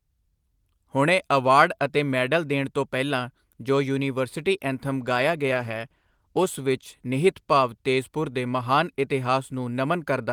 ਹੁਣੇ ਅਵਾਰਡ ਅਤੇ ਮੈਡਲ ਦੇਣ ਤੋਂ ਪਹਿਲਾਂ ਜੋ ਯੂਨੀਵਰਸਿਟੀ ਐਂਥਮ ਗਾਇਆ ਗਿਆ ਹੈ, ਉਸ ਵਿੱਚ ਨਿਹਿਤ ਭਾਵ ਤੇਜ਼ਪੁਰ ਦੇ ਮਹਾਨ ਇਤਿਹਾਸ ਨੂੰ ਨਮਨ ਕਰਦਾ